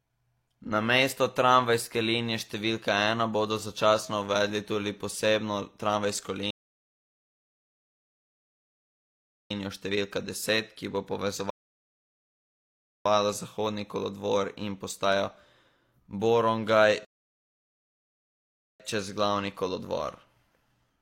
Namesto tramvajske linije številka ena bodo začasno uvedli tudi posebno tramvajsko linijo številka deset, ki bo povezovala Zahodni kolodvor in postajo Borongaj čez glavni kolodvor.